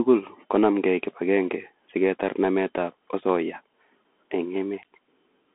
tukul konamkei kipakenge siketar namet ap osoya eng emet